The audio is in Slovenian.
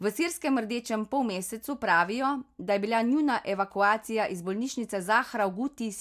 V sirskem Rdečem polmesecu pravijo, da je bila njuna evakuacija iz bolnišnice Zahra v Guti